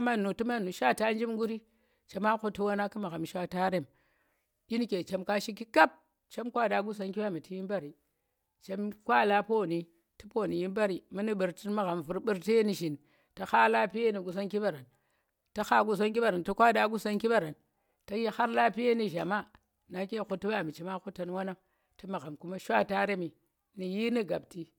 mannu̱ tu̱ mannu̱ shwata njim Quri chem khuti wanang ku̱ magham shawata rem ɗyi nu̱ke chem ka shiki kap chem kwaɗa Qusonggi wami tu̱ shi mbari, chem kaada pooni tu̱ pooni yi mbari, mu̱ ni mɓu̱rti tu̱ magham vu̱r mɓu̱rti ye nu̱zhin tu̱ kha mun dong nu̱ Qusonggi baran, tu̱ kha Qusonggi ku baran tu̱ kwanɗa Qusonggi ku baram, tu̱ yi khar mun dong nu̱ zhama, nake ghuti ɓami che ma ghutan wanan, tu̱ magham tu̱k shwata remi nu̱ yii nu̱ gabtu̱,